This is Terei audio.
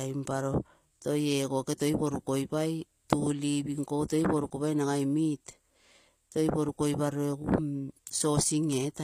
eetaro toi ego tulip nkogo toi porukoipai, nagai meat, toi porukoiparo egu saucing